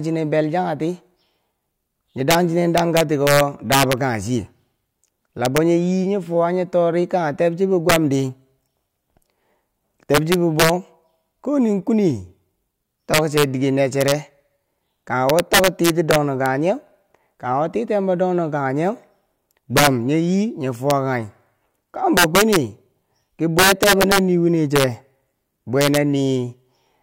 chinen beljangheti nyi dang chinen dangkati kiwo dabo kanghe chiye la bonyi yii nyi fuwa nyitori kanye tebchebo gwamdi tebchebo bou kowani kweni tokche dike nerchere kanghe kwo toche titi dong dong kaye, nyeu, kanghe wo titenbo kanghe nyeu gwam nyi yi nyin fuwakanghi kanghembo kweni ki bwe tebo na nii wiin neche, bwe na nii,